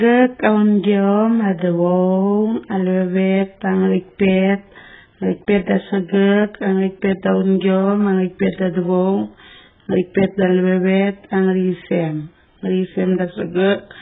Asugek aungiom a aduvaung alvavavet angatik pet ngatik pet da segek angatik pet aundiom angatik pet da duyaung ngatik pet da luvavet angathi sem, ngathisemda segek